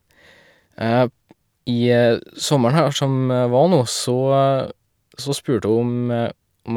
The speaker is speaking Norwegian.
I sommeren her som var, nå, så så spurte hun om om